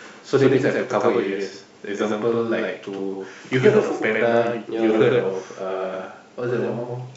so that means I have to cover areas example like to you heard of Food-Panda you heard of uh what's that one more